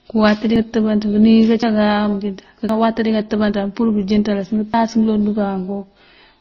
kuwatiri kantёbanţin, kёnij kacákaa injёnt, kёwatiri kantёbanţin pur pёёnjёnţálёs itas iiloŋ ndύkáank